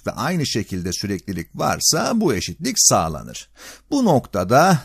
ve aynı şekilde süreklilik varsa bu eşitlik sağlanır. Bu noktada